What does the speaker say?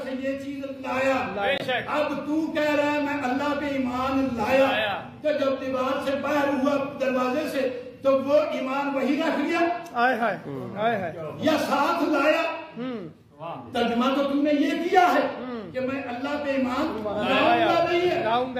سے یہ چیز لایا اب تو کہہ رہا ہے میں اللہ پہ ایمان لایا تو جب دیوار سے باہر ہوا دروازے سے تو وہ ایمان وہی رکھ لیا یا ساتھ لایا ترجمہ تو تم نے یہ کیا ہے کہ میں اللہ پہ ایمان لاؤں گا نہیں ہے لاؤں گا